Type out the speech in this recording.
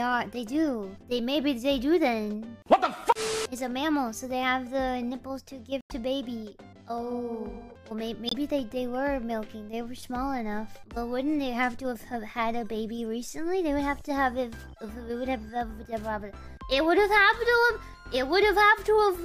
are. They do. They Maybe they do then. What the f***? It's a mammal, so they have the nipples to give to baby. Oh. Well, may maybe they, they were milking. They were small enough. But wouldn't they have to have, have had a baby recently? They would have to have... If, if it would have... It would have happened to them. It would have have to have,